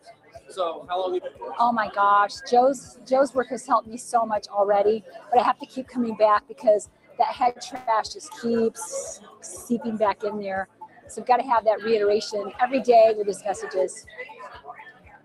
So how long? you Oh my gosh, Joe's Joe's work has helped me so much already, but I have to keep coming back because that head trash just keeps seeping back in there. So I've got to have that reiteration every day with his messages